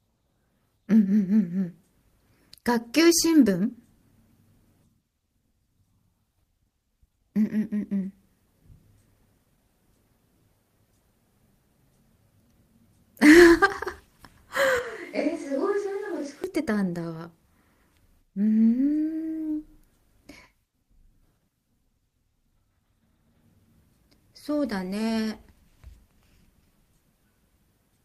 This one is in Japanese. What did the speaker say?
うんうんうん学級新聞うんうんうんうんえー、すごいそういうのも作ってたんだうーん、そうだね。